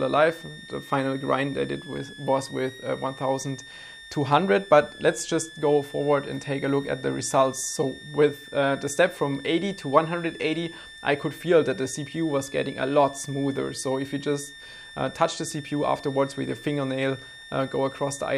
alive. The final grind I did with, was with uh, 1200, but let's just go forward and take a look at the results. So with uh, the step from 80 to 180, I could feel that the CPU was getting a lot smoother. So if you just uh, touch the CPU afterwards with your fingernail, uh, go across the